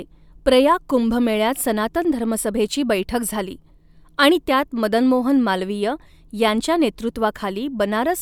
प्रयाग कुंभमेळ्यात सनातन धर्मसभेची बैठक झाली आणि त्यात मदनमोहन मालवीय यांच्या नेतृत्वाखाली बनारस